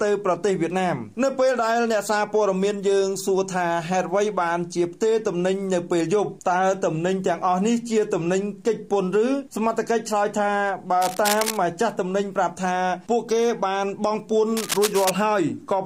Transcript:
ទៅប្រទេសវៀតណាមនៅ ពេលដែលអ្នកសារព័ត៌មានយើងសួរថាហេតុអ្វីបាន ជាផ្ទេតំណែងនៅពេលយប់តើតំណែងទាំងអស់នេះជាតំណែងកិច្ចពន្ធឬសមត្ថកិច្ចឆ្លើយថាបើតាមម្ចាស់តំណែងប្រាប់ថា ពួកគេបានបងពួនរួចរាល់ហើយក៏